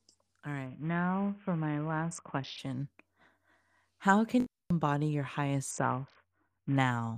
All right. Now for my last question. How can embody your highest self now